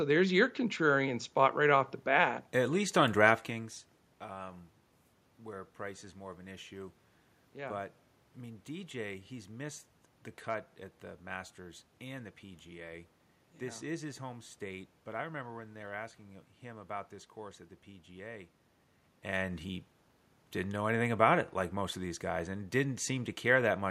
there's your contrarian spot right off the bat. At least on DraftKings, um, where price is more of an issue. Yeah. But I mean, DJ, he's missed the cut at the Masters and the PGA. Yeah. This is his home state, but I remember when they were asking him about this course at the PGA, and he didn't know anything about it, like most of these guys, and didn't seem to care that much